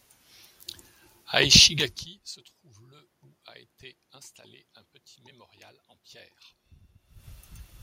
À Ishigaki se trouve le où a été installé un petit mémorial en pierre.